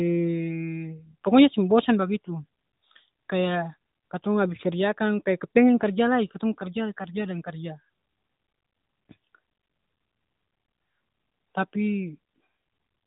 pokonya seng bosan bagitu. Kaya katong abis karja akang kaya pengen karja lai, katong karja lai, karja deng karja. Tapi